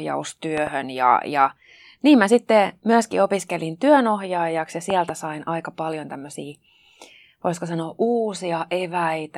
ohjaustyöhön ja, ja niin mä sitten myöskin opiskelin työnohjaajaksi ja sieltä sain aika paljon tämmöisiä, voisiko sanoa, uusia eväitä